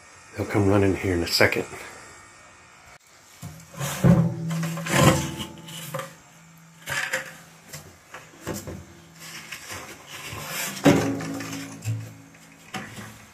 They'll come running here in a second.